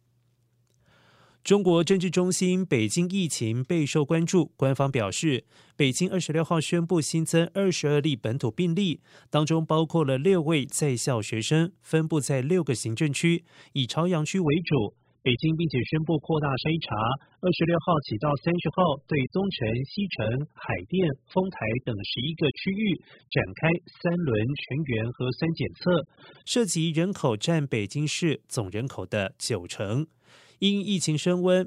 中国政治中心北京疫情备受关注。官方表示，北京二十六号宣布新增二十二例本土病例，当中包括了六位在校学生，分布在六个行政区，以朝阳区为主。北京，并且宣布扩大筛查。二十六号起到三十号，对东城、西城、海淀、丰台等十一个区域展开三轮全员核酸检测，涉及人口占北京市总人口的九成。因疫情升温，